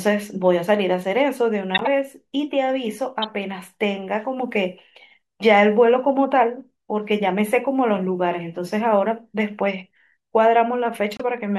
voy a salir a hacer eso de una vez y te aviso apenas tenga como que ya el vuelo como tal, porque ya me sé como los lugares. Entonces ahora después cuadramos la fecha para que me